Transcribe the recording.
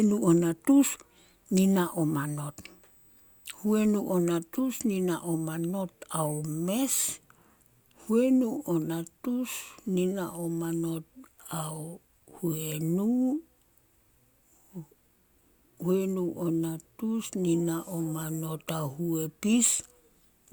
o natus nina o manot ao mes, huenu o natus nina o manot ao huenu, mes o natus nina o manot huepis,